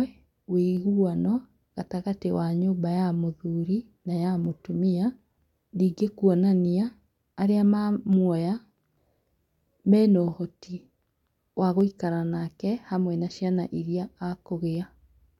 wũiguano gatagatĩ wa nyũmba ya mũthuri na ya mũtumia, ningĩ kwonania arĩa ma mwoya mena ũhoro wa gũikara nake hamwe na ciana iria akũgĩa.